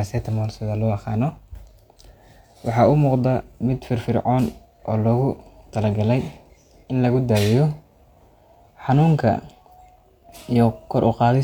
paracetamol ama mid leh caffeine. Daawadani waxay u muuqataa mid si fiican loo soo agaasimay, waxaana loo isticmaalaa in lagu daaweeyo xanuunada fudud iyo kor u qaadidda